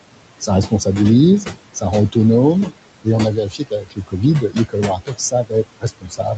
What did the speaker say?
Ça responsabilise, ça rend autonome, et on a vérifié qu'avec le Covid, les collaborateurs savent être responsables,